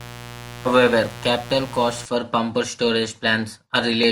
However, capital costs for pumped-storage plants are